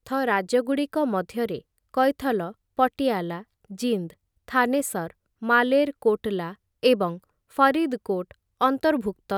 ରାଜ୍ୟଗୁଡ଼ିକ ମଧ୍ୟରେ କୈଥଲ, ପଟିଆଲା, ଜିନ୍ଦ୍‌, ଥାନେସର୍‌, ମାଲେର୍‌ କୋଟ୍‌ଲା ଏବଂ ଫରିଦ୍‌କୋଟ୍‌ ଅନ୍ତର୍ଭୁକ୍ତ